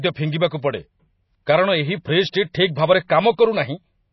ଫିଙ୍ଗିବାକୁ ପଡ଼େ କାରଣ ଏହି ଫ୍ରିଜ୍‌ଟି ଠିକ୍ ଭାବରେ କାମ କରୁନାହିଁ,